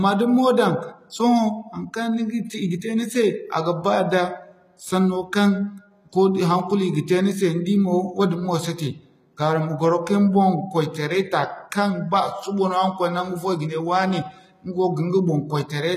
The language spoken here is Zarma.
Amma da ni na mo daŋ, sohõ haŋkaŋ i ga tey ni se, ba da sanno kaŋ ko da, hana kulu i ga te ni se ni di mo wadin mo si te. Gaara ma gwaro kin boŋ kway taray ta kaŋ ba suba no araŋ koy naŋgu fo i ga ne wane ɲga wo ga ɲga boŋ kway taray